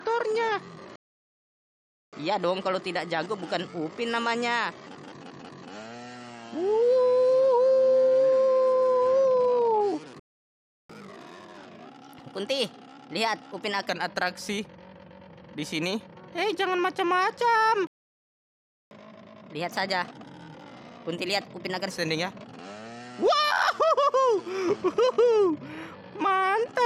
motornya. Iya dong, kalau tidak jago bukan Upin namanya. Kunti, lihat Upin akan atraksi di sini. hey, jangan macam-macam. Lihat saja. Kunti lihat Upin akan standing ya. Wow. Mantap